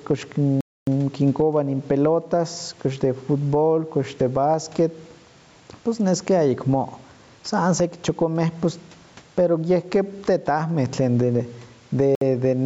keh kinkowah in pelotas, kox de futbol, kox de básquet, pus nes keh ayemo, san seki chokomeh pus pero yeh keh tetahmeh tlen de- de- de